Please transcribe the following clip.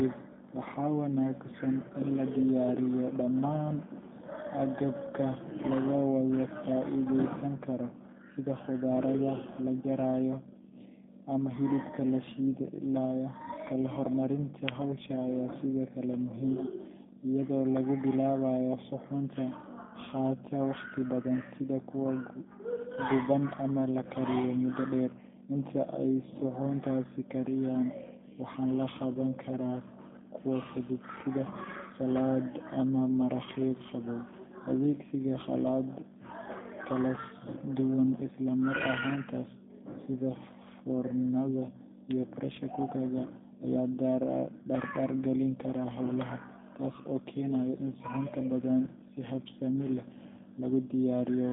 waxaa wanaagsan in la diyaariyo dhammaan agabka laga wada faa’iideysan karo, sida khudradda la jarayo ama hilibka la shiilayo. Kala hormarinta hawsha ayaa sidoo kale muhiim ah, iyadoo lagu bilaabayo suxuunta qaata waqti badan sida kuwa duban ama la kariyo muddo dheer. Inta ay suxuuntaasi kariyaan, waxaa la qaban karaa kuwa fudud sida salad ama maraqyo qabow. Adeegsiga qalab kala duwan isla mar ahaantaas, sida foornada iyo pressure cooker, ayaa dardar galin kara howlaha, taas oo keenaysa in suxuun badan si habsami leh loogu diyaariyo